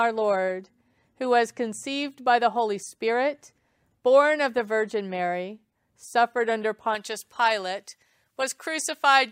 our Lord, who was conceived by the Holy Spirit, born of the Virgin Mary, suffered under Pontius Pilate, was crucified,